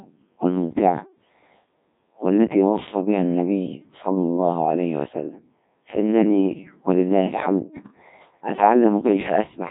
تقريباً في سن الثمانية، واستغرقت حوالي شهرين لأتعلمها بشكل